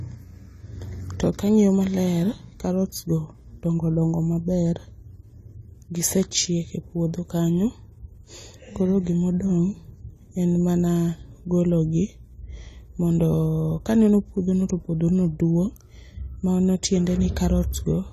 to kang'iyo maler karot go dongo donge maber, gisechiek e puodho kanyo koro gima odong' en mana gologi mondo , kaneno puodho no to puodho no duong' manyisoni karot go